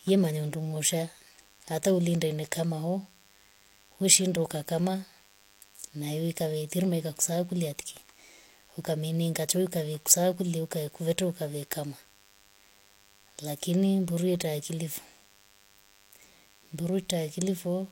ye manya ndungusha hata ulinde ni kama ho hushinduka kama naye ikaweiye itingma kusahau kuliakte ukaminga cho ukaviksau kuliwoka. ukaveto ukavie kaina lakini mburu etea akili vo. mburu tae akili vo